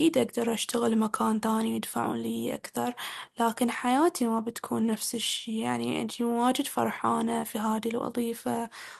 أقدر أشتغل مكان ثاني يدفعون ليي أكثر، لكن حياتي ما بتكون نفس الشي، يعني اني واجد فرحانة في هذي الوظيفة